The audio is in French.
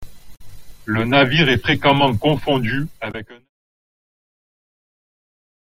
Le navire est fréquemment confondu avec un navire de transport qui a chaviré.